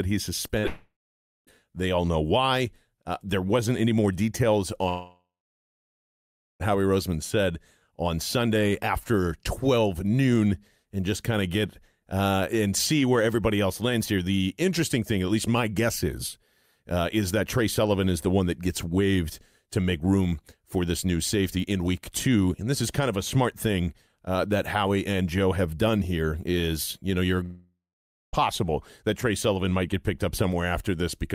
he's suspended They all know why. Uh, there wasn't any more details on Howie Roseman said on Sunday after 12 noon and just kind of get uh, and see where everybody else lands here. The interesting thing, at least my guess is, uh, is that Tre Sullivan is the one that gets waived to make room for this new safety in week two. And this is kind of a smart thing uh, that Howie and Joe have done here is, you know, you're possible that Tre Sullivan might get picked up somewhere after this because